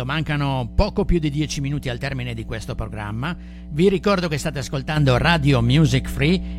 mancano poco più di 10 minuti al termine di questo programma. Vi ricordo che state ascoltando Radio Music Free